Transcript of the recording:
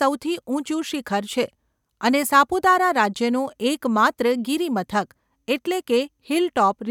સૌથી ઊંચું શિખર છે, અને સાપુતારા રાજ્યનું એકમાત્ર ગિરિમથક એટલે કે હિલટોપ